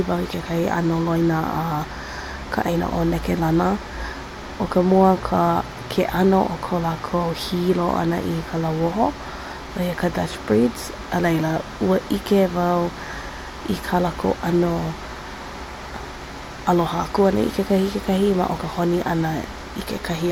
Hawaiʻi. ʻO ka maʻamau anuanu i uka a maʻū i kai. Akā, ʻaʻole keu a ka wela, ʻaʻole keu a ka anuanu ma nā wahi a pau. A he mea maʻamau ka ua he nui mai kīnohi